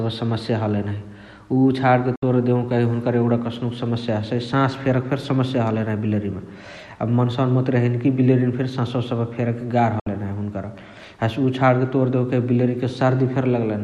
सबह समस्याक हलही नाही । उ छणके तोर देउनकही हुन्कर एगुणा कस्नुक समस्याक सास फेरके फेरी समस्याक हलही नाही बिलरिमा । एबे मन्सावन मतुरे हैने कि बिलरिन फेरी ससवा फेरके गार्ह हलही नाही हुन्करा । हसे उ छणके तोर देउकही बिलरी हुन्करा सर्दी फेरी लगलही